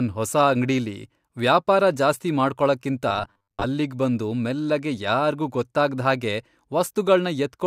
ನನ್ ಹೊಸ ಅಂಗ್ಡಿಲಿ ವ್ಯಾಪಾರ ಜಾಸ್ತಿ ಮಾಡ್ಕೊಳಕ್ಕಿಂತ ಅಲ್ಲಿಗ್ ಬಂದು ಮೆಲ್ಲಗೆ ಯಾರ್ಗೂ ಗೊತ್ತಾಗ್ದ್ ಹಾಗೆ ವಸ್ತುಗಳ್ನ